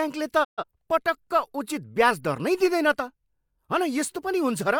ब्याङ्कले त पटक्क उचित ब्याज दर नै दिँदैन त! हन यस्तो पनि हुन्छ र?